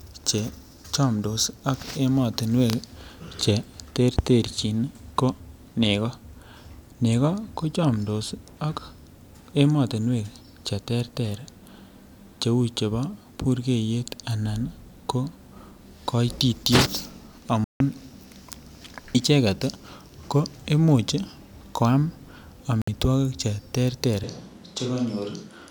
che chomdos ak emotinwek cheterterchin ko nekoo, nekoo kochomndos ak emotinwek cheterter cheuu chebo burkeyet anan ko koititiet amun icheket ko imuch koam amitwokik cheterter chekonyor